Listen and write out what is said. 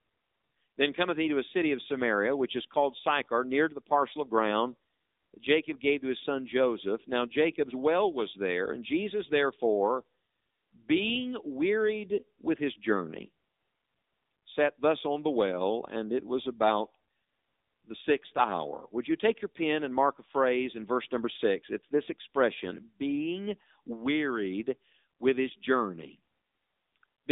Then cometh he to a city of Samaria, which is called Sychar, near to the parcel of ground that Jacob gave to his son Joseph. Now Jacob's well was there, and Jesus, therefore, being wearied with his journey, sat thus on the well, and it was about the sixth hour. Would you take your pen and mark a phrase in verse number six? It's this expression being wearied with his journey.